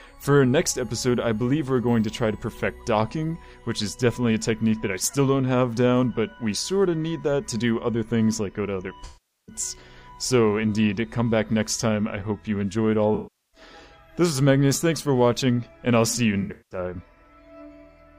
For next episode, I believe we're going to try to perfect docking, which is definitely a technique that I still don't have down, but we sort of need that to do other things like go to other planets. So indeed, come back next time. I hope you enjoyed all This is Megneous, thanks for watching, and I'll see you next time.